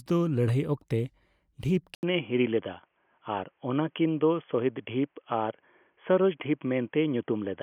ᱫᱚ ᱞᱟᱹᱲᱦᱟᱹᱭ ᱚᱠᱛᱮ ᱰᱷᱤᱯ ᱠᱤᱱᱮ ᱦᱤᱨᱤ ᱞᱮᱫᱟ ᱟᱨ ᱚᱱᱟ ᱠᱤᱱ ᱫᱚ ᱥᱚᱦᱤᱫᱽᱼᱫᱤᱯ ᱟᱨ ᱥᱚᱨᱟᱡᱽᱼᱫᱤᱯ ᱢᱮᱱᱛᱮᱭ ᱧᱩᱛᱩᱢ ᱞᱮᱫᱟ᱾